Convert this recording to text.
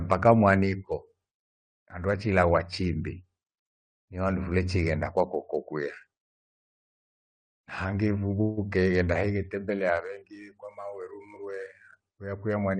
mpaka mwaniko. Handu wachila uwachimbi ni vandu vulechighenda kwako kokuya. Hangi nguku keighenda heigetembela vengi kwama weromrie kuya kuya mwani